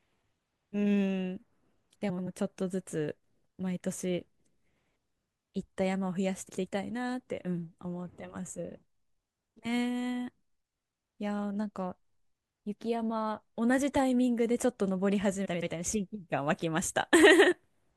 うん。でも、ちょっとずつ毎年行った山を増やしていきたいなって、うん、思ってます。ねえ。いやー、なんか、雪山、同じタイミングでちょっと登り始めたみたいな親近感湧きました。